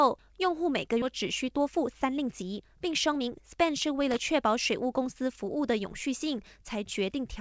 后，用户每个月只需多付三令吉。并声明，SPAN 是为了确保水务公司服务的永续性才决定调